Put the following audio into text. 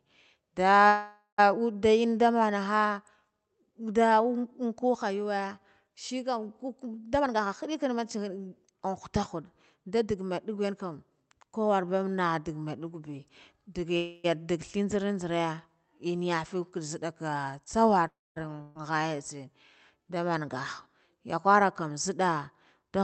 nda udd inda manaha udda buha yuwe shekam kubkub nde mangaha hiddika mah cihin unhuta had da dak maddigwe kam kwure ba naha dak madduk ba nda dak yanthi nzeren nzera. Enna yafi nzidde kwa tsakaren khaya nzin nda mangah yakwara kam nzidda nda